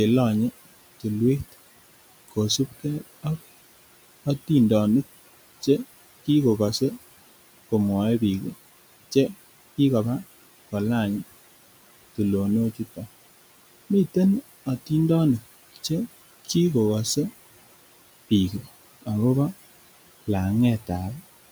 kelanye tulwet kosipke ak otindenik chekikokase komwae biik chekikobaa kolany tulonochuto, miten otindenik chekikose biik akopo langetab